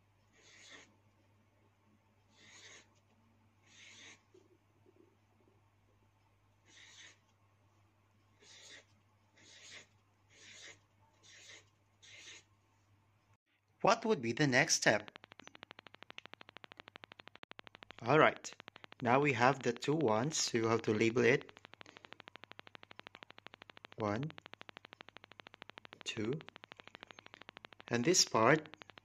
What would be the next step? All right, now we have the two ones, so you have to label it. One, two, and this part,